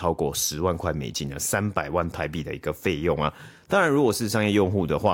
超过十万块美金啊，三百万台币的一个费用啊。当然，如果是商业用户的话